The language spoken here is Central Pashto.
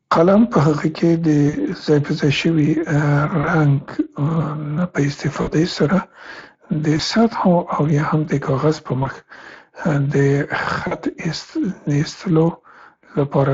قلم په هغه کې د ځاي په ځای شوي ا رنګ مم په استفادې سره د سطحو یا هم د کاغذ په مخ د خط ایست استلو لپاره